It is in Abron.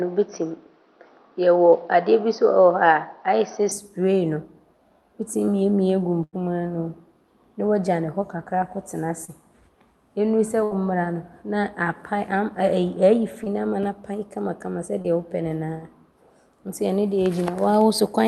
no wobɛtim. Yɛwɔ adeɛ bi so wɔ hɔ a aayɛ sɛ supree no, wotim miamia gu mpomaa ne mu ne woagya ne hɔ kakra akɔtena ase. Ɔnnuru sɛ wommra no, ne aayi fii no ama ne apae kamakama sɛdeɛ wopɛ ne noaa nti ɔno deɛ ɔgyina wo ara wo so kwan